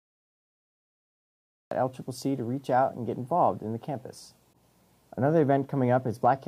Rush at LCCC to reach out and get involved in the campus. Another event coming up is Black